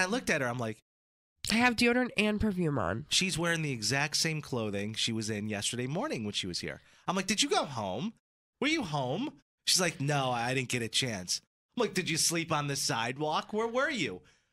I looked at her. I'm like, I have deodorant and perfume on. She's wearing the exact same clothing she was in yesterday morning when she was here. I'm like, did you go home? Were you home? She's like, no, I didn't get a chance. I'm like, did you sleep on the sidewalk? Where were you?